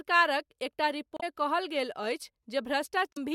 सरकारक एकटा रिपोर्टमे कहल गेल अछि, जे भ्रष्टाचार, गम्भीर'